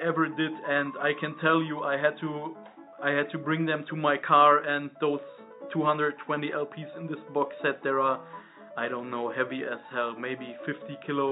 ever did, and I can tell you I had to I had to bring them to my car and those 220 LPs in this box set there are I don't know heavy as hell maybe 50 kilos